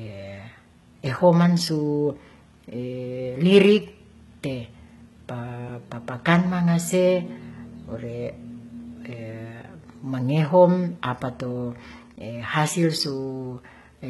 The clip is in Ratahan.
ehoman su lirik te pa papakan mangase ore mangehong apa tu hasil su